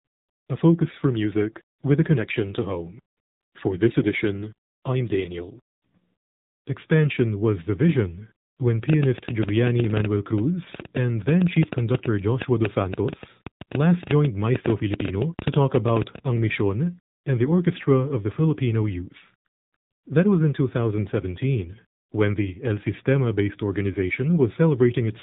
a focus for music with a connection to home. For this edition, I'm Daniel. Expansion was the vision when pianist Giovanni Emanuel Cruz and then chief conductor Joshua Dos Santos last joined Maestro Filipino to talk about Ang Misyon and the orchestra of the Filipino youth. That was in 2017, when the El Sistema based organization was celebrating its